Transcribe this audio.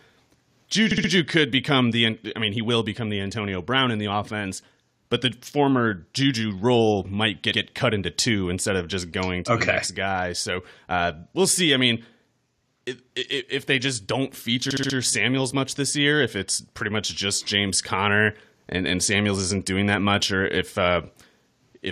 Juju could become the. I mean, he will become the Antonio Brown in the offense, but the former Juju role might get cut into two instead of just going to okay. the next guy. So uh, we'll see. I mean, if, if, they just don't feature Samuels much this year, if it's pretty much just James Conner, and and Samuels isn't doing that much, or if uh,